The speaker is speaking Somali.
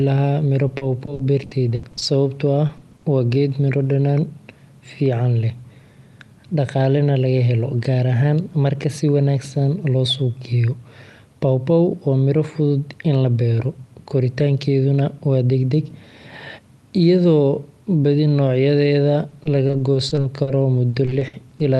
lahaa miro pawpaw beertayda, sababtoo ah waa geed miro dhadhan fiican leh, dhaqaalena laga helo, gaar ahaan marka si wanaagsan loo suuq geeyo. Pawpaw waa miro fudud in la beero, koritaankeeduna waa degdeg, iyadoo badi noocyadeeda laga goosan karo muddo lix ilaa